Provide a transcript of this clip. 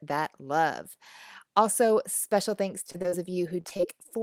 that love. Also, special thanks to those of you who take four